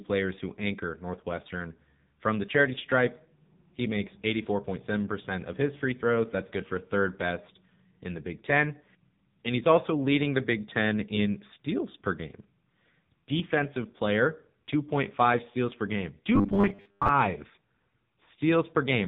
players who anchor Northwestern. From the charity stripe, he makes 84.7% of his free throws. That's good for third best in the Big Ten. And he's also leading the Big Ten in steals per game defensive player, 2.5 steals per game. 2.5 steals per game.